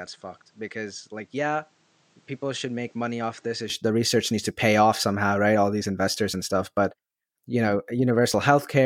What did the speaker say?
that's fucked because, like, yeah, people should make money off this. The research needs to pay off somehow, right? All these investors and stuff, but you know universal healthcare